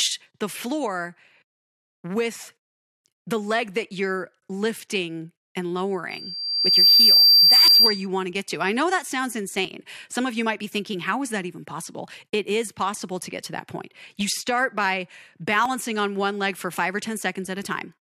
the floor with the leg that you're lifting and lowering with your heel. That's where you want to get to. I know that sounds insane. Some of you might be thinking, how is that even possible? It is possible to get to that point. You start by balancing on one leg for five or 10 seconds at a time